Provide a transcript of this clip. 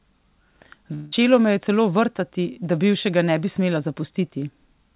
Začelo me je celo vrtati, da bivšega ne bi smela zapustiti!